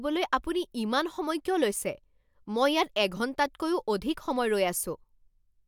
খুলিবলৈ আপুনি ইমান সময় কিয় লৈছে? মই ইয়াত এঘণ্টাতকৈও অধিক সময় ৰৈ আছোঁ!